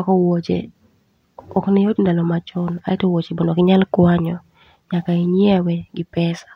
ruako wuoche ok ne yot ndalo machon. Aeto wuoche bende okinyal kwanyo, nyaka inyiewe gi pesa,